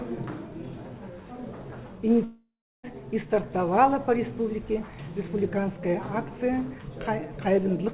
инициирует и стартовала по республике республиканская акция «Қайырымдылық